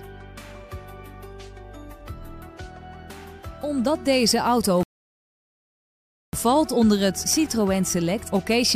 Omdat deze auto valt onder het Citroën Select Occasion